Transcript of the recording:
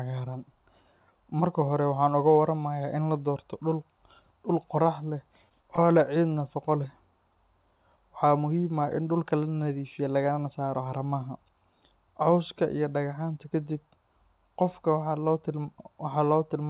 cagaaran. Marka hore, waxaan uga warramayaa in la doorto dhul qorrax hela oo leh ciid nafaqo leh. Waxaa muhiim ah in dhulka la nadiifiyo lagana saaro haramaha, cawska iyo dhagaxaanta. Kadib, qofka waxaa loo